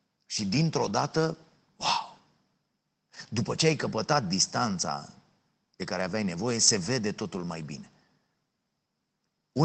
Și dintr-o dată, wow! După ce ai căpătat distanța de care aveai nevoie, se vede totul mai bine.